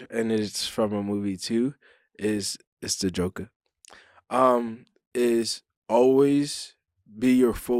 and it's from a movie too, is it's the Joker. Um, is always be your full